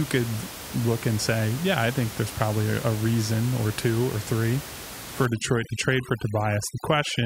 could look and say, yeah, I think there's probably a, a reason or two or three for Detroit to trade for Tobias. The question